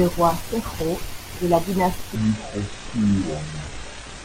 le roi Sejo de la dynastie Joseon.